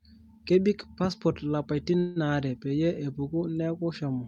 kebik passport lapaitin aare peyie epuku neeku shomo